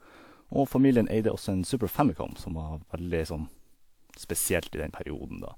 Og familien eide også en Super Famicom, som var veldig sånn spesielt i den perioden, da.